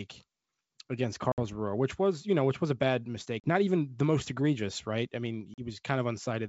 against Karlsruhe, which was you know which was a bad mistake, not even the most egregious, right? I mean, he was kind of unsighted